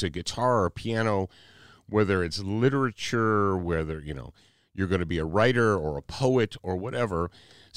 a guitar or piano, whether it's literature, whether, you know, you're going to be a writer or a poet or whatever.